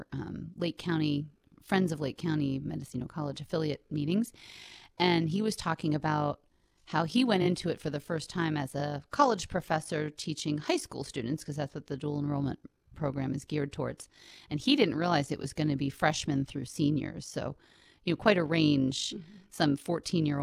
um, Lake County Friends of Lake County Mendocino College affiliate meetings, and he was talking about how he went into it for the first time as a college professor teaching high school students because that's what the dual enrollment program is geared towards and he didn't realize it was going to be freshmen through seniors so you know quite a range, mm-hmm. some 14 year